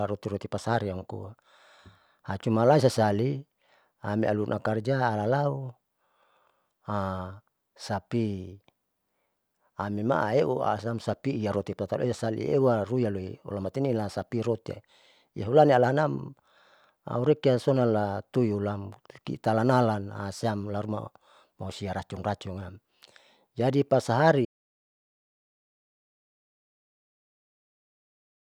rotoroto pasahariam cuma lasasani cuma amilasa karja halau sapi amima haeu asiam sapi iarotutapi esa nieua ruiale hualoi ulamatan lasapi rotiam iyahulanin alahanam aurekia solaya tuyultitalanalam siam laharuma malisia taracun racunam, jadi pasahari ainami